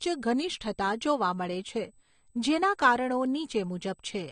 ઘનિષ્ઠતા જેાવા મળે છે જેના કારણો નીચે મુજબ છે.